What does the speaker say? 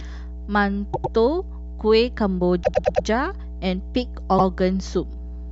mantou Kuih Kemboja and pig organ soup